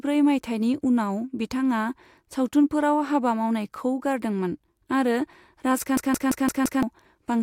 मायथाइनि उनाव बिथाङा सावथुनफोराव हाबा मावनायखौ गारदोंमोन आरो राजखान्थियारि